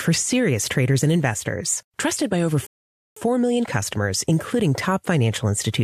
for serious traders and investors, trusted by over 4 million customers, including top financial